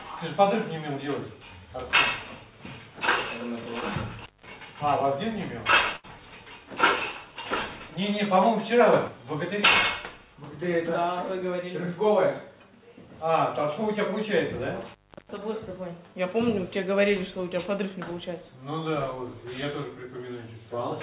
Ты же подрыв не умел делать. А, Вазген не имел? Не, не, по-моему, вчера в богатыре. Богатыре это да, вы говорили. рывковая. А, толчков у тебя получается, да? тобой, с тобой. Я помню, тебе говорили, что у тебя подрыв не получается. Ну да, вот, я тоже припоминаю. С палочкой,